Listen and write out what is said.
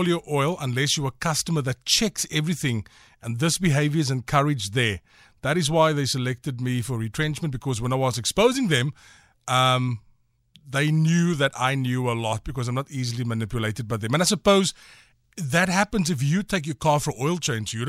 your oil unless you're a customer that checks everything, and this behavior is encouraged there. That is why they selected me for retrenchment because when I was exposing them, um, they knew that I knew a lot because I'm not easily manipulated by them. And I suppose that happens if you take your car for oil change. You